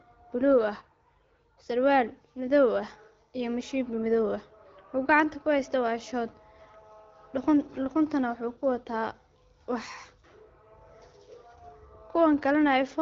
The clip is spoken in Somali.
blue aah, sarwaal madhow ah iyo mashimbi madhoow ah wuxuu gacanta ku haysto waa shoodh luqun tana wuxuu ku wataa waax. kuwan kale na earphone